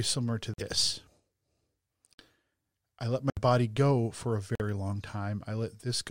similar to this. I let my body go for a very long time. I let this